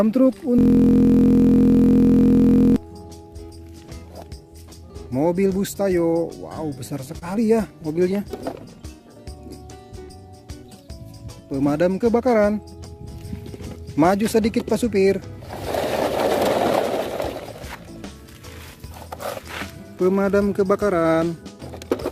Dam truk untuk mobil bus Tayo wow besar sekali ya mobilnya pemadam kebakaran maju sedikit pak supir pemadam kebakaran